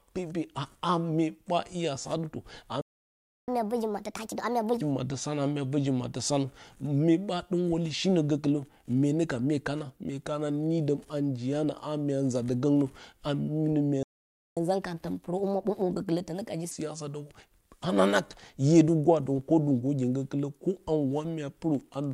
pepe a ha mye ba iya sati amna vor ji mattə sanə amya vorji mattə sanə mye ɓə dɨ wuleshi nə gokɨlə mye nə ka mye kana mye kana nidəm a njiyanə a mya nza də gonnə a minə mua zam karə tou purə humwa bongbon gokɨlə tona ka ji siyasa hananang iye dɨ gwadorən dɨ ndo gyengyo gokɨlə ko